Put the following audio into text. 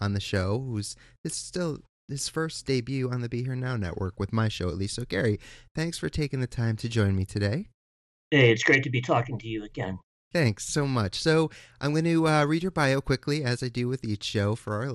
on the show, who's it's still his first debut on the Be Here Now Network with my show, at least. So, Gary, thanks for taking the time to join me today. Hey, it's great to be talking to you again. Thanks so much. So, I'm going to uh, read your bio quickly, as I do with each show for our